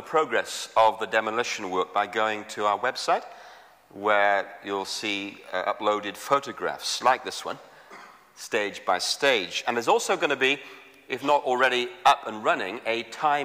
progress of the demolition work by going to our website, where you'll see uh, uploaded photographs like this one, stage by stage. And there's also going to be, if not already up and running, a time